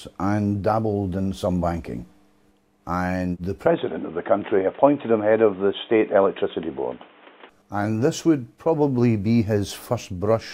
and dabbled in some banking and the president of the country appointed him head of the State Electricity Board. And this would probably be his first brush